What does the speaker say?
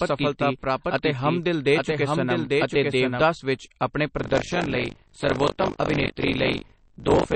ਸਫਲਤਾ ਪ੍ਰਾਪਤ ਕੀਤੀ ਅਤੇ ਹਮ ਦਿਲ ਦੇ ਚੁਕੇ ਸਨਮ ਅਤੇ ਦੇਵਦਾਸ ਵਿੱਚ ਆਪਣੇ ਪ੍ਰਦਰਸ਼ਨ ਲਈ ਸਰਬੋਤਮ ਅਭਿਨੇਤਰੀ ਲਈ ਦੋ